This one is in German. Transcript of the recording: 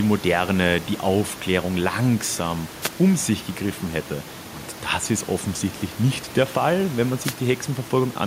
Moderne, die Aufklärung langsam um sich gegriffen hätte. Und das ist offensichtlich nicht der Fall, wenn man sich die Hexenverfolgung